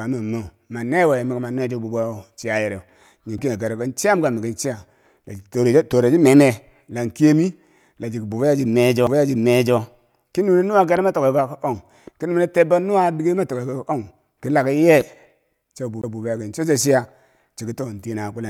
ka? mim mo, ma newe? miki ma necho bubiyawo chiyayereu man kiyekanghe kero kin chiya ye ka? miki chiya la tora chi tora chi meme la chuwemi la chiki bubiya chimecho, ki nune nuwa kero matokke ka? ki ong, to laki ye cho bubiya ki cho chi chiya chiki to, ntenanghu kwilendo